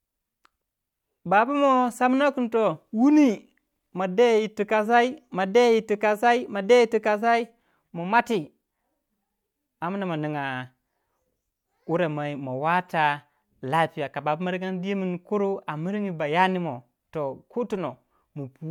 baba moh somno jein toh de irti kosai ma muati omna ninga wurai moh ma wata burtane. ka che mun kuru a miring chewi mai to hotonnoh ma